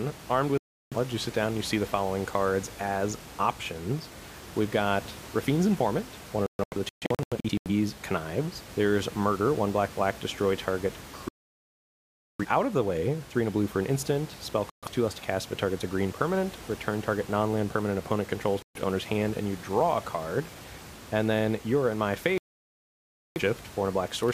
armed with knowledge, you sit down and you see the following cards as options. We've got Raffine's Informant, one and a white for the 2 1 when ETBs connives. There's Murder, one black black, destroy target creature. Out of the Way, three and a blue for an instant. Spell cost two less to cast if it targets a green permanent. Return target non land permanent opponent controls owner's hand, and you draw a card. And then you're in my favorite, Shift, four and a black